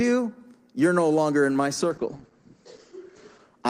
do, you're no longer in my circle.